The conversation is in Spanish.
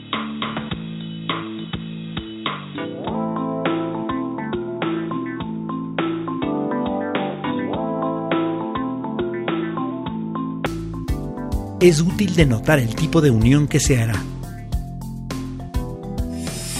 es útil denotar el tipo de unión que se hará.